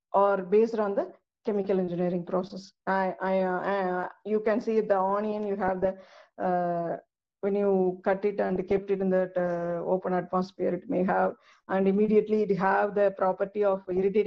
are based on the chemical engineering process i, I, uh, I uh, you can see the onion you have the uh, when you cut it and kept it in that uh, open atmosphere it may have and immediately it have the property of irritating